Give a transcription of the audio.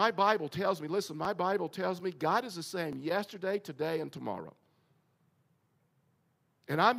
my Bible tells me listen, my Bible tells me God is the same yesterday, today, and tomorrow. And I'm